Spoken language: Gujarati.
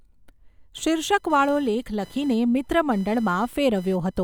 શીર્ષક વાળો લેખ લખીને મિત્રમંડળમાં ફેરવ્યો હતો.